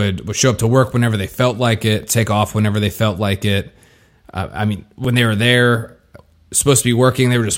would, would show up to work whenever they felt like it, take off whenever they felt like it. Uh, I mean, when they were there, supposed to be working, they were just